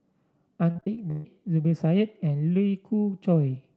Ang Teck Bee Zubir Said and Lee Khoon Choy